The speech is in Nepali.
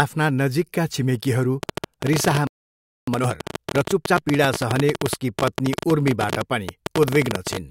आफ्ना नजिकका छिमेकीहरू, रिसाहा मनोहर र चुपचाप पीडा सहने उसकी पत्नी उर्मीबाट पनि उद्विग्न छिन्।